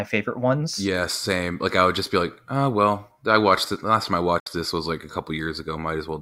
favorite ones yeah same like i would just be like oh well i watched it last time i watched this was like a couple years ago might as well